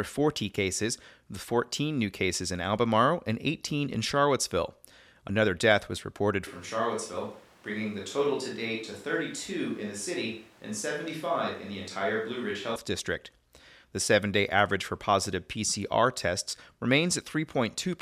40 cases, with 14 new cases in Albemarle and 18 in Charlottesville. Another death was reported from Charlottesville, bringing the total to date to 32 in the city and 75 in the entire Blue Ridge Health District. The seven day average for positive PCR tests remains at 3.2%